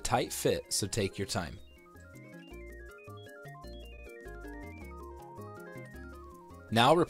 tight fit, so take your time. Now